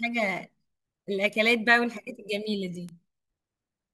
حاجة الاكلات بقى والحاجات الجميلة دي